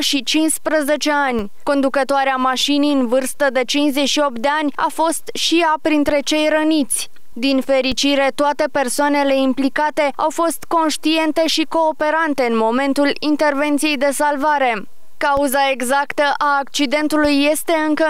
și 15 ani. Conducătoarea mașinii în vârstă de 58 de ani a fost și ea printre cei răniți. Din fericire, toate persoanele implicate au fost conștiente și cooperante în momentul intervenției de salvare. Cauza exactă a accidentului este încă